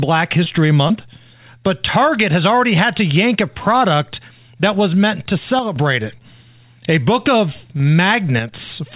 Black History Month, but Target has already had to yank a product that was meant to celebrate it. A book of magnets for